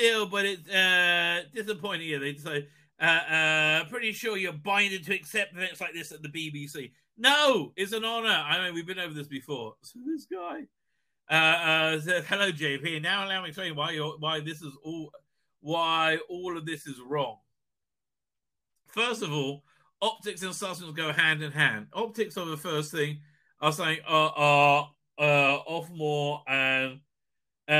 deal, but it's uh, disappointing. They say, uh, uh, pretty sure you're binded to accept events like this at the BBC. No, it's an honor. I mean, we've been over this before. So this guy uh, uh says, "Hello, JP. Now allow me to explain why you're, why this is all why all of this is wrong. First of all, optics and substance go hand in hand. Optics are the first thing." I was saying uh, uh, uh, off more and uh,